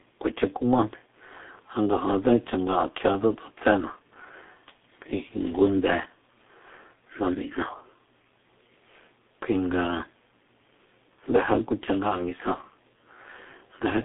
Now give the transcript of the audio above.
kuacha kumana ja nga jatse changa'an kjiatse tsatséna ngun nde namin'a kuinga nga ja kuchanga'an nguisa nga ja